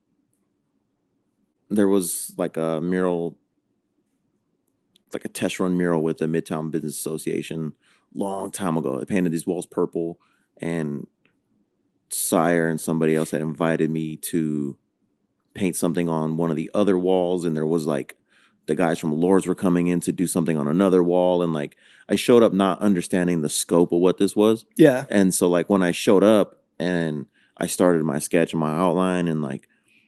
there was like a mural like a test run mural with the Midtown Business Association long time ago. They painted these walls purple, and Sire and somebody else had invited me to paint something on one of the other walls, and there was like the guys from Lords were coming in to do something on another wall, and like I showed up not understanding the scope of what this was. Yeah, and so like when I showed up and I started my sketch and my outline, and like